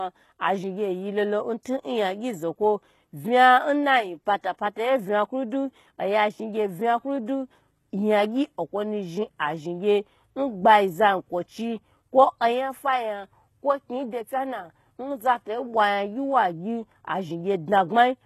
azhn gye n yilolo ntu yagyi zoko una n nayi nnay nayin yi pata una kudu yangyi okw nu zhn azhin gye in zankwochi kwo ayan fa yan kwo kni do pya nu nza to bwa yangyi gu wo gym azhin gye dnagbmayi